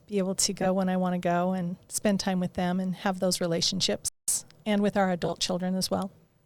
be able to go when I want to go and spend time with them and have those relationships and with our adult children as well.